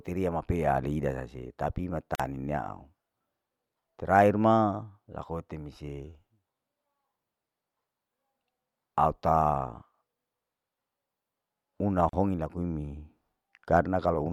riya mapea reida nase tapi mata niau, terakhir ma laku ete mise, au ta una honi lakomi karna kalu una